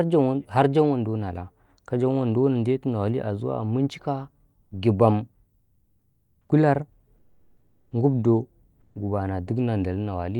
jan har janwande na lah ka Janwando na Nɗetu na nawali a minchika, Gibam, kular, wgubdo, Ngubana dukna na Ndalaw na wali.